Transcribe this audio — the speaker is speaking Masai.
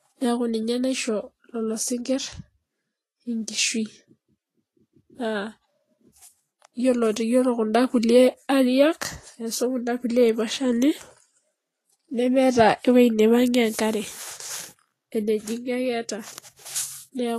naaku ninye naisho lelo sinkir inkishui naa iyolo kunda kulee airiak ashu kunda kulee aiposhani nemeeta eweji neipangie enkare, enejing'ie ake eeta, neaku